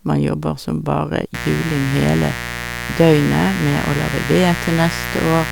Man jobber som bare juling hele døgnet med å lage ved til neste år.